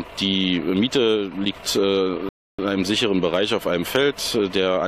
die Miete liegt äh, in einem sicheren Bereich auf einem Feld. Äh, der,